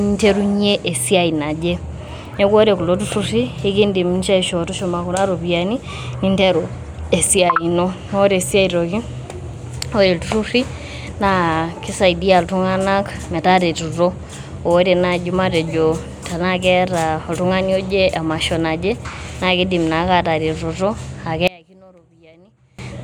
ninterunyie esiai naje. niaku ore kulo tururri ekidim ninche aishoo tushuma kuna ropiyiani ninteru esiai ino. naa ore sii aitoki ore iltururri naa kisaidia iltunganak metaretoto ,ore naji matejo tena keeta oltungani oje emasho naje naa kidim naake ataretoto aakeyakino iropiyiani